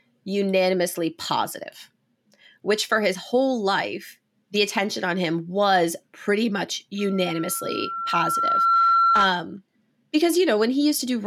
unanimously positive, which for his whole life, the attention on him was pretty much unanimously positive. Um, because, you know, when he used to do